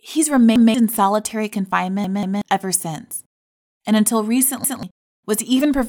He's remained in solitary confinement ever since. And until recently, was even